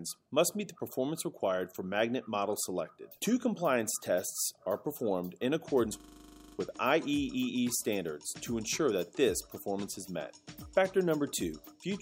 must meet the performance required for magnet model selected. Two compliance tests are performed in accordance with IEEE standards to ensure that this performance is met. Factor number two, future